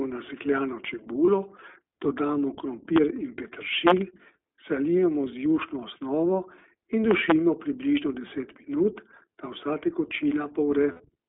nasekljano čebulo, dodamo krompir in peteršilj, zalijemo z jušno osnovo in dušimo približno deset minut, da vsa tekočina povre.